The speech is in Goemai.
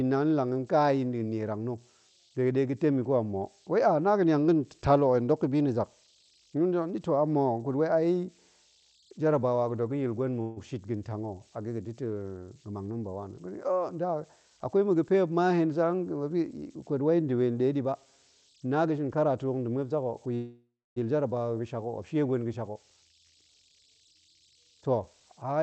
naan hen lang tong ƙaa i nɗin nierang na̱ de ɗe ga̱ tem i ko a ma̱ o, wai a yong ga̱ niang ga̱n tal o, hen ɗok i bi na̱ zak, hen i to a ma̱ o, kut wai ai, jarabawa ga̱ dok ga̱ yil gwen muk shit ga̱n tang o, ga̱ da̱ ta̱. ga̱ mang number one. hen o nda, akwai ma̱ ga̱ fe muop ma hen sa, kut i wai ndibi ɗe ɗi ba, na ga̱ shin karatu hok nda̱ muop zak o, gu yil jarabawa ga̱shak o, muop shie gwen ga̱shak o. to a